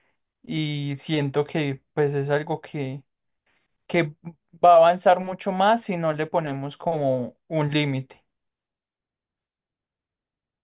y siento que pues es algo que, que va a avanzar mucho más si no le ponemos como un límite.